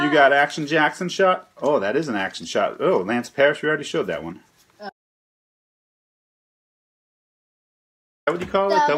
You got Action Jackson shot? Oh, that is an action shot. Oh, Lance Parrish. We already showed that one. Oh. that what you call double it?